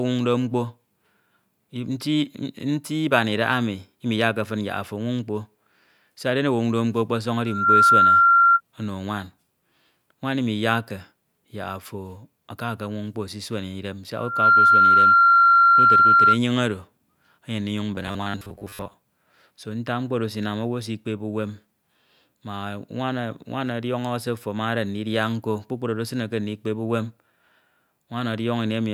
esinwoñde mkpo, nti iban idahaemi imiyakke fin yak ofo onwoñ mkpo siak den owu onwoñde mkpo ọkpọ sọn edi mkpo esuene one nwan, nwan imigakke yak ofo aku okonwoñ mkpo aka ekesuene idem siak k’utid k’utid enyin oro enyem ndinyoñ mbine nwan mfo k’ufọk do ntak mkpo oro esinam owu esikpep uwem mak nwan oro ọdiọñọ se ofo amade ndidia nko, nwan oro ọdiọñọ